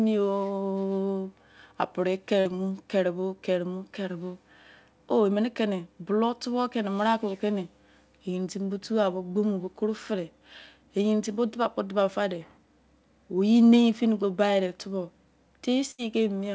yooo!!! Apere kere mu kere bo o! Eme keni bulou tubor keni mera ko keni yerin timi bo tughan bo gbomu bo koro fede! Eyerin timi bo de ba kpo de ba fade. Oyi-neifini kpo bai de tubor me. tei sei ke mu mie